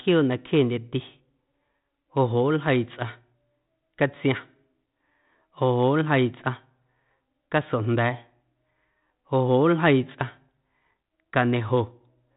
quiooꞌ na cjeendyeti joꞌ joꞌ nljeii tsꞌaⁿ catsiaⁿ, joꞌ joꞌ nljeii tsꞌaⁿ casojnda̱a̱, joꞌ joꞌ nljeii tsꞌaⁿ cañejo